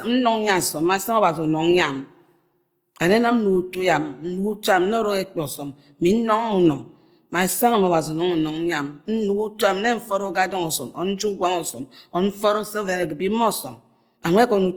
Nung yẹ asom ma ẹsẹ anwẹ ọbazi ununyiam. ula nẹ nam nugo utu yian nugo utu am n-nẹ ọrọk ẹkpi ọsọm mm-nimọg mu mu umọng ma esẹ gamg ule obanzi abọni umong yiam nugo utu am ne mfe ọrọk ga dong ọsọm or njuk gwang̣-e-ọsọm or mtẹ ǫbọk ga ọsẹ sẹ ọvęn ẹbib ma ọsọm ula nwe̱ ẹgọnọ